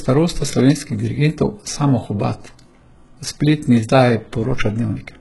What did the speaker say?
starosta slovenskih dirigentov Samo Hubad, v spletni izdaji poroča Dnevnik.